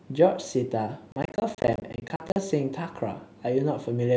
George Sita Michael Fam and Kartar Singh Thakral are you not familiar